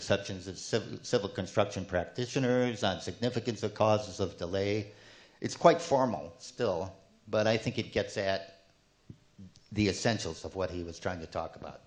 perceptions of civil construction practitioners on significance of causes of delay. It's quite formal still, but I think it gets at the essentials of what he was trying to talk about